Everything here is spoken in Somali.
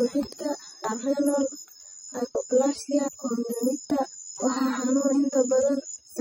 xidhka adrenal hypoplasia congenita waa xanuun inta badan